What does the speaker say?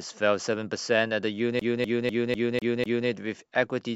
fell Seven percent at the unit with equity